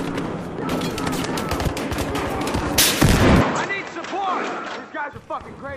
I need support. These guys are fucking crazy.